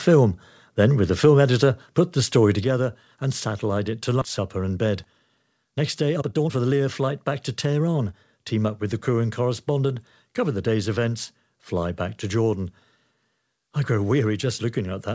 film, then, with the film editor, put the story together and satellite it to supper and bed. Next day, up at dawn for the Lear flight back to Tehran, team up with the crew and correspondent, cover the day's events, fly back to Jordan. I grow weary just looking at that